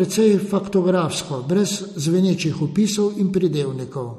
precej faktografsko, brez zvenečih opisov in pridevnikov.